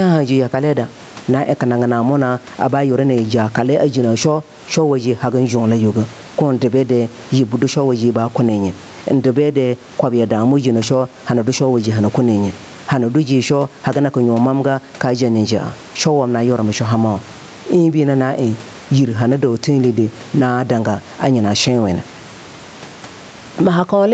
shenhaji yakaleda na eing ki naginamuna ba ura ni ja kaliaji sheaw shwawaje hagin junlayuge en dibeda kwabya, damu jine sheaw hani due shwawaji hani kunninye hani dujine sheaw haginaki nyu mamga ka jaa ni jaah swawamna ayurami shwa hannawa eing be nyina na eing yir ani dau telide na danga a nyina shenwena.